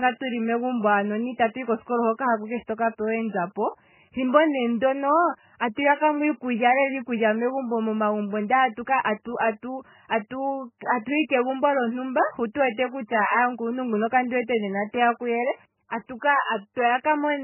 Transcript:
tse aanona tuli megumbo, itatu hikosikola, oho ka hako ike sho toka pewa eenzapo, thimbo ne ndono atu yakamo iikulya megumbo ndele atu- atu- atu atuhi kegumbo lyontumba hu tu wete lela kutya katu wete omukuluntu ngono teya kuyele, atuka atu yakamo